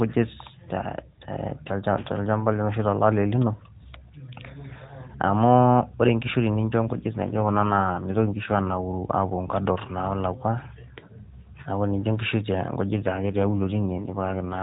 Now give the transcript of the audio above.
nkujit tolchampa lino ashu tolale lino. amuu ore nkishu tenincho nkujit naijo kuna na mitoki nkishu anauru apuo nkador naalakua. neeku tenincho nkishu nkujit ake tialo tine, nipikaki